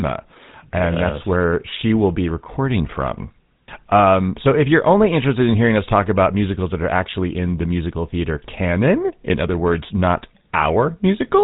and yes. that's where she will be recording from. Um, so if you're only interested in hearing us talk about musicals that are actually in the musical theater canon, in other words, not our musicals,